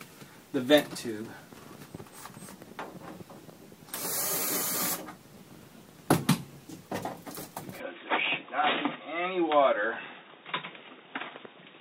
the vent tube. because there should not be any water.